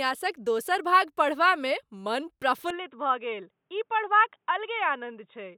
उपन्यासक दोसर भाग पढ़बामे मन प्रफुल्लित भऽ गेल। ई पढ़बाक अलगे आनन्द छै।